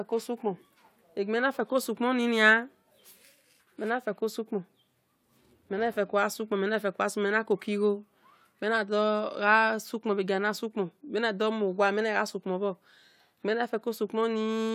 kpon mena kokigho mena dor